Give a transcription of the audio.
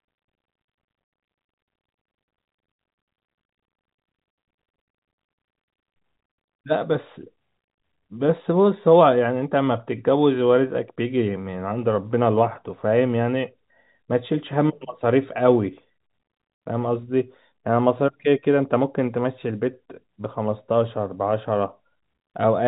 لا بس بس بص هو يعني انت اما بتتجوز ورزقك بيجي من عند ربنا لوحده فاهم يعني ما تشيلش هم المصاريف قوي فاهم قصدي يعني المصاريف كده كده انت ممكن تمشي البيت بخمستاشر بعشرة اوقات